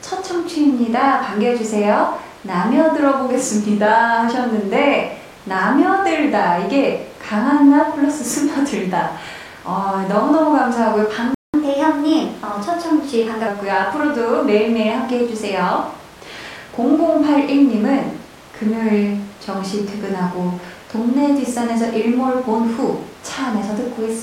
첫 청취입니다. 반겨주세요. 남여 들어보겠습니다. 하셨는데, 남여들다. 이게 강한나 플러스 스며들다. 아, 너무너무 감사하고요. 방대현님, 어, 첫 청취 반갑고요. 앞으로도 매일매일 함께 해주세요. 0081님은 금요일 정시 퇴근하고 동네 뒷산에서 일몰 본 후 차 안에서 듣고